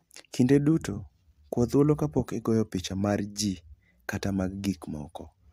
Kinde duto, kwa thuolo kapok igoyo picha mar ji kata mar gik moko.